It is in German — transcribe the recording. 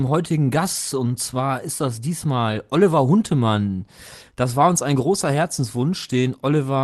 heutigen Gast und zwar ist das diesmal Oliver Huntemann. Das war uns ein großer Herzenswunsch, den Oliver